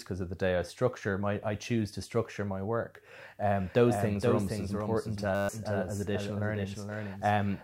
because of the day I structure my, I choose to structure my work. Um, those things are almost as important as, as, as additional earnings. Um,